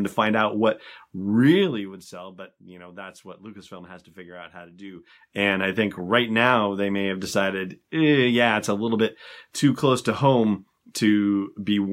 to find out what really would sell, but you know, that's what Lucasfilm has to figure out how to do. And I think right now they may have decided, eh, yeah, it's a little bit too close to home to be